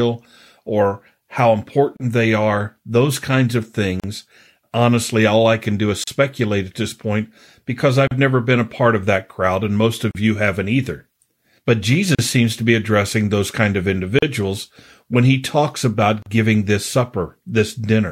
or how important they are, those kinds of things. Honestly, all I can do is speculate at this point because I've never been a part of that crowd and most of you haven't either. But Jesus seems to be addressing those kind of individuals when he talks about giving this supper, this dinner.